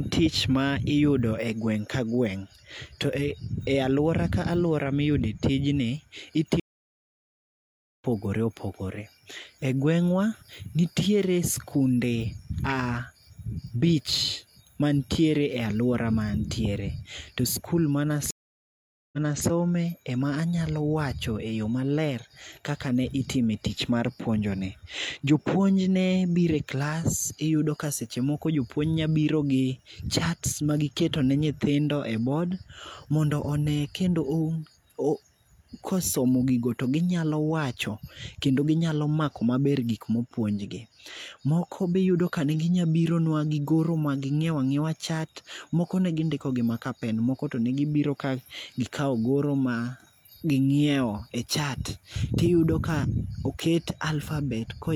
tich ma iyudo e gweng' ka gweng'. To e alwora ka alwora miyude tijni, itime mopogore opogore. E gweng'wa, nitiere skunde a bich mantiere e alwora ma antiere. To skul manasome ema anyalo wacho e yo maler kaka ne itime tich mar puonjo ni. Jopuonj ne bire klas, iyudo ka seche moko jopuony nyabiro gi charts ma giketo ne nyithindo e bod. Mondo one kendo kosomo gigo to ginyalo wacho kendo ginyalo mako maber gik mopuonjgi. Moko be iyudo ka ne ginya bironwa gi goro ma ging'iewa ng'iewa chat, moko ne gindiko gi marker pen moko to ne gibiro ka gikawo goro ma ging'iewo e chart. Tiyudo ka oket alphabet